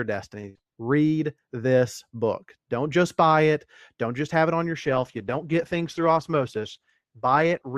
Destiny. Read this book. Don't just buy it. Don't just have it on your shelf. You don't get things through osmosis. Buy it,